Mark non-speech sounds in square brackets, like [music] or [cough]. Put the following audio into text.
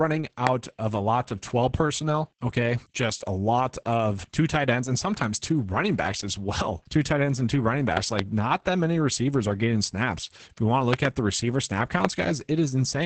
running out of a lot of 12 personnel, okay? Just a lot of two tight ends and sometimes two running backs as well. [laughs] Two tight ends and two running backs. Like, not that many receivers are getting snaps. If we want to look at the receiver snap counts, guys, it is insane.